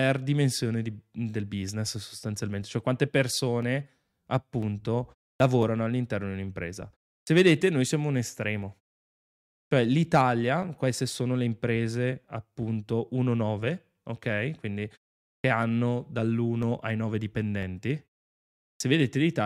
per dimensione di, del business sostanzialmente, cioè quante persone appunto lavorano all'interno di un'impresa. Se vedete noi siamo un estremo, cioè l'Italia, queste sono le imprese appunto 1-9, ok? Quindi che hanno dall'1 ai 9 dipendenti. Se vedete l'Italia